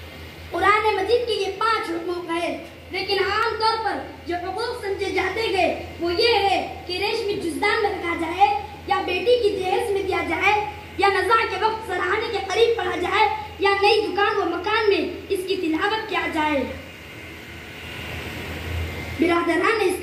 कुरान मजीद के ये पांच का है लेकिन आमतौर पर जो हकूक समझे जाते गए वो ये है कि रेशमी जुजदान में रखा जाए या बेटी की दहेज में दिया जाए या नजा के वक्त सराहने के करीब पढ़ा जाए या नई दुकान व मकान में इसकी तिलावत किया जाए برادران